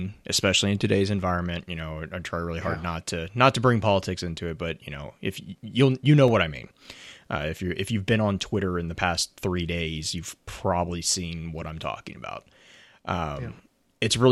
especially in today's environment. You know, I try really hard yeah. not to not to bring politics into it, but you know, if you'll you know what I mean. Uh, if you if you've been on Twitter in the past three days, you've probably seen what I'm talking about. Um, yeah. It's really